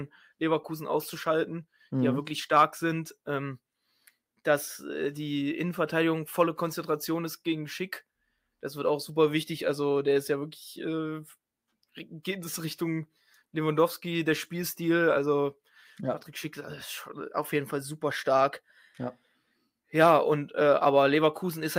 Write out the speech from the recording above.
Leverkusen auszuschalten, mhm. die ja mhm. wirklich stark sind. Ähm, dass äh, die Innenverteidigung volle Konzentration ist gegen Schick. Das wird auch super wichtig. Also der ist ja wirklich, äh, geht es Richtung Lewandowski, der Spielstil. Also ja. Patrick Schick ist auf jeden Fall super stark. Ja. Ja, und äh, aber Leverkusen ist